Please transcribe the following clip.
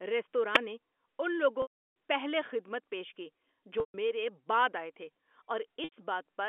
‏restaurant نے ان لوگوں پہلے خدمت پیش کی جو میرے بعد آئے تھے اور اس بات پر